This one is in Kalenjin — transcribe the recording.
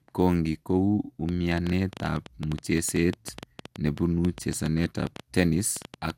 kipkongi ko umianet ab mucheset nebunu chesanetab tennis ak